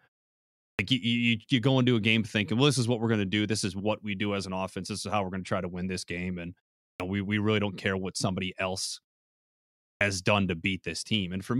Like you, you, you go into a game thinking, well, this is what we're going to do. This is what we do as an offense. This is how we're going to try to win this game. And you know, we we really don't care what somebody else has done to beat this team. And for